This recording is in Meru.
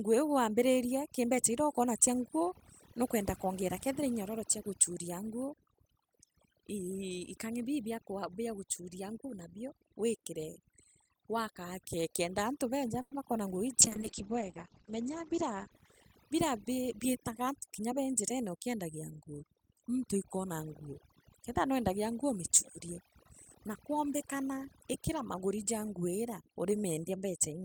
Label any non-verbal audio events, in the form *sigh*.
nguu ii ikangi bii bia kuu bia guchuria nguu nabio wikine waakake kenda antu benja baakenya nguu ii ichianiki bwega menya bira bira *hesitation* bii biitaga antu kinya bee njirene ukiendagia nguu muntu ii kwona nguu kethia nweendagia nguu miichurie woombikana ikira maguri jaa nguu ira urimiendia mbecha